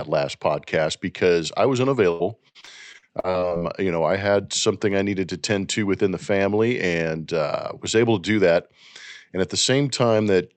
last podcast because I was unavailable. Um, you know, I had something I needed to tend to within the family and uh, was able to do that. And at the same time that